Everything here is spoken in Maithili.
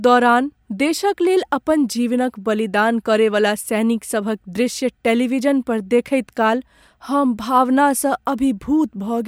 दौरान देशक लेल अपन जीवनक बलिदान करयवला सैनिकसभक दृश्य टेलीविजन पर देखैत काल हम भावनासँ अभिभूत भऽ